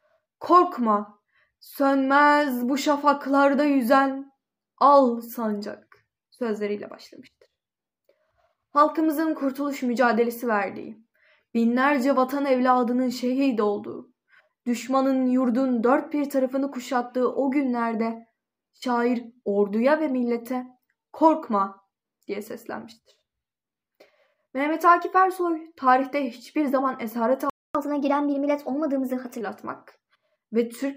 "Korkma, Sönmez bu şafaklarda yüzen al sancak sözleriyle başlamıştır. Halkımızın kurtuluş mücadelesi verdiği, binlerce vatan evladının şehit olduğu, düşmanın yurdun dört bir tarafını kuşattığı o günlerde şair orduya ve millete korkma diye seslenmiştir. Mehmet Akif Ersoy tarihte hiçbir zaman esaret altına giren bir millet olmadığımızı hatırlatmak ve Türk